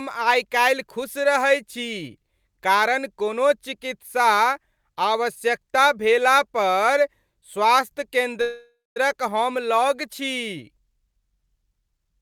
आइ काल्हि खुस रहै छी कारण कोनो चिकित्सा आवश्यकता भेला पर स्वास्थ्य केन्द्रक हम लग छी।